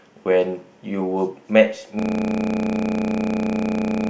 when you were matchmade